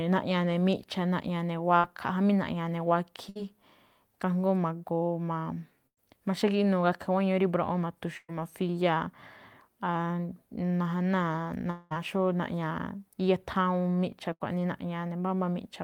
na̱ꞌñan ne̱ micha̱, na̱ꞌñan ne̱ wakha̱, jamí na̱ꞌñan ne̱ wakhíí, kajngó ma̱goo, ma- ma̱xágíꞌnuu̱ gakhe̱ guéño rí mbroꞌon ma̱tu̱xu̱u̱ mafiyáa̱, aann, najanáa̱ naꞌña̱a̱ xóó. Naꞌña̱a̱ xó iya thawuun miꞌcha̱. Xkuaꞌnii naꞌña̱a̱ mbámbá mi̱cha̱,